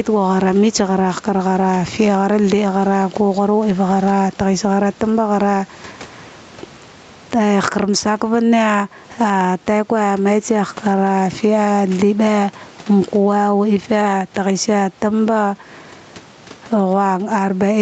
titghere metse ghare nakarghere, fidghare, thirhase nkughe, walfi ghare, tahisghere, tamba ghere, del hakama, tigue, metsi, hakare, fide, thirghe, nkuwe, wadifi, taghise, tamba, ghing, arbain,